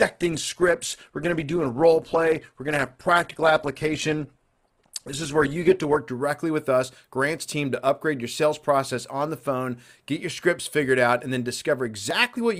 scripts. We're going to be doing role play. We're going to have practical application. This is where you get to work directly with us, Grant's team, to upgrade your sales process on the phone, get your scripts figured out, and then discover exactly what